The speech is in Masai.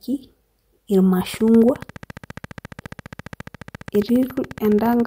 ilmashungua, etii edankae